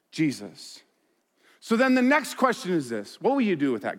Jesus. So then the next question is this What will you do with that